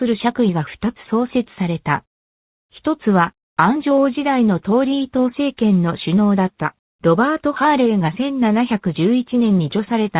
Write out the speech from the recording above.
する爵位が2つ創設された。一つは、安城時代のトーリー党政権の首脳だった、ロバート・ハーレーが1711年に除され